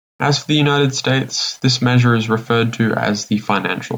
As for the United States, this measure is referred to as the financial